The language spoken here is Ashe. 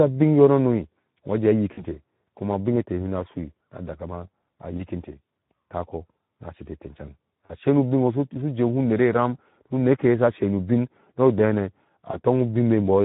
abin yɔɔ nono uje ayikintɛɛ kuma ubinge tɛɛ nyom kena sui ma daka ma yikinfe takɔɔ na sete ete ncheng a sai nu ubinge nwo'o’ su jehu nere ram ni ɔdehena nu nekeye ha sei nu ubin nuɔdehene atongi ubin me mbɔɔ